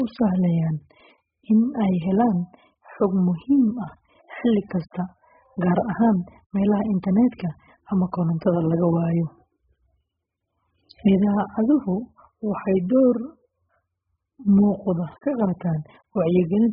u sahlayaan in ay helaan xog muhiim ah xilli kasta, gaar ahaan meelaha internet-ka ama korontada laga waayo. Idaacaduhu waxay door muuqda ka qaataan wacyigelinta